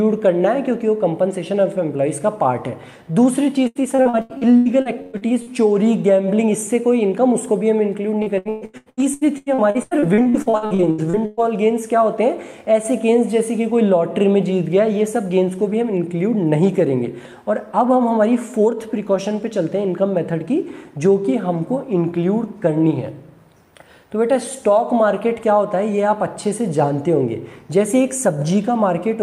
करना है क्योंकि वो कंपनसेशन ऑफ एम्प्लॉयज़ का पार्ट है दूसरी चीज़ थी सर हमारी इलीगल एक्टिविटीज़ चोरी गैम्बलिंग इससे कोई इनकम उसको भी हम इंक्लूड नहीं करेंगे तीसरी थी हमारी sir windfall gains windfall gains क्या होते हैं ऐसे गेन्स जैसे कि कोई लॉटरी में जीत गया ये सब गेन्स को भी हम इंक्लूड नहीं करेंगे और अब हम हमारी फोर्थ प्रिकॉशन पे चलते हैं इनकम मेथड की जो कि हमको इंक्लूड करनी है तो बेटा स्टॉक मार्केट क्या होता है ये आप अच्छे से जानते होंगे जैसे एक सब्जी का मार्केट